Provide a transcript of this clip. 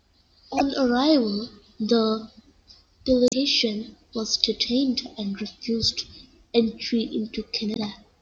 On arrival the delegation was detained and refused entry into Canada.